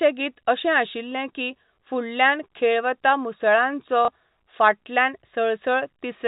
गीत अशें आशिल्लें की, फुडल्यान खेळ वता मुसळांचो, फाटल्यान सळसळ